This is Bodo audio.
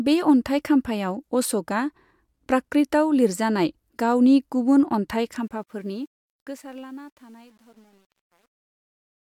बे अन्थाइ खाम्फायाव, अश'कआ प्राकृताव लिरजानाय गावनि गुबुन अन्थाइ खाम्फाफोरनि गोसारलाना थानाय 'धर्म' नि थाखाय